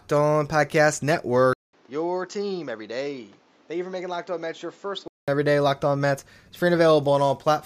On Podcast Network, your team every day. Thank you for making Locked On Mets your first listen every day. Locked On Mets is free and available on all